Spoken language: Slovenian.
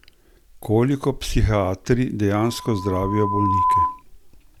Koliko psihiatri dejansko zdravijo bolnike?